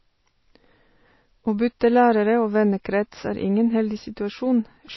Å bytte lærere og vennekrets er ingen heldig situasjon,